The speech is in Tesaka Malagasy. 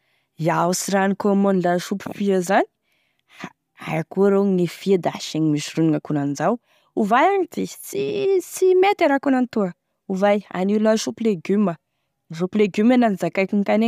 iaho sy raha nicommande lasopy fia zany, aia koa gne fia rô da asiagny misy roniny akonan'izao, ovay agny ty, sy mety e raha akonan'itoa, ovay an'io lasopy legioma lasopy legioma e laha nozakaiko teo,